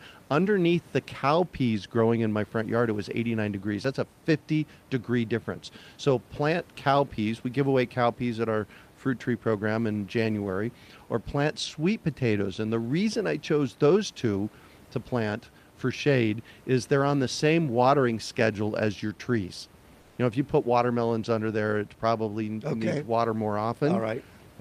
Underneath the cow peas growing in my front yard, it was 89 degrees. That's a 50 degree difference. So plant cow peas. We give away cow peas at our fruit tree program in January, or plant sweet potatoes. And the reason I chose those two to plant for shade is they're on the same watering schedule as your trees know, if you put watermelons under there, it probably okay. needs water more often. All right.